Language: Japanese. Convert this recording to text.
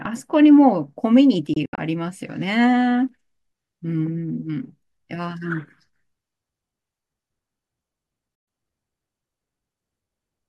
あそこにもうコミュニティがありますよね。うん。いやなんか